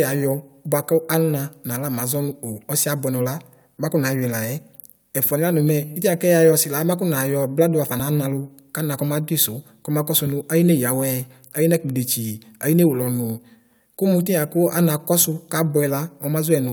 yayɔ bʋakʋ ana nala maʒɔ mʋ o ɔsiɛ abʋɛnɔ la makɔ nayɔɛ layɛ ɛfʋniɛ lam mɛ ltvɛbʋakɛ ayayɔ ɣsi la makɔyɔ makɔ bavladʋ xafa namalʋ kana kɔmadʋi sʋ kɔ mekɔsʋ nʋ ayine yawɛ ayinakpl ldefsʋ aylnewele ɣnʋ kʋnu itsɛ bʋakʋ ana akɔsʋ kabʋɛ la ɔmaʒɔɛ nʋ